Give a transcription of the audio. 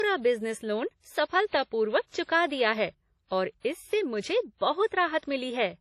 Business loan सफलतापूर्वक चुका दिया है और इससे मुझे बहुत राहत मिली है।